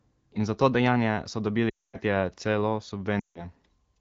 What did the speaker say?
In za to dejanje so dobili kmetje celo subvencije!